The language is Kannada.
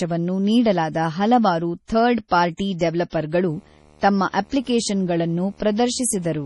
ಪ್ರವೇಶವನ್ನು ನೀಡಲಾದ ಹಲವಾರು ಥರ್ಡ್-ಪಾರ್ಟಿ ಡೆವಲಪರ್‌ಗಳು ತಮ್ಮ ಅಪ್ಲಿಕೇಶನ್‌ಗಳನ್ನು ಪ್ರದರ್ಶಿಸಿದರು.